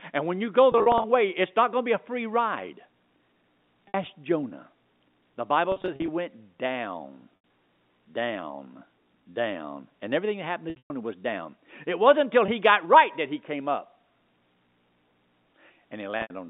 And when you go the wrong way, it's not going to be a free ride. Ask Jonah. The Bible says he went down, down, down. And everything that happened to Jonah was down. It wasn't until he got right that he came up. And he landed on